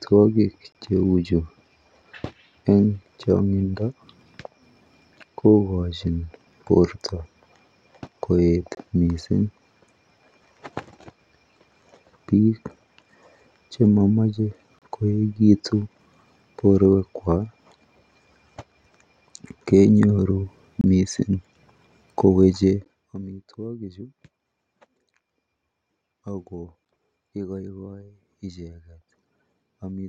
amitwogik cheu chu eng' chang'indo kogoshin porto koet mising' piik chemamache koekitu porowek kwach kenyoru mising' mamche amitwogik chu ago igoikoi icheket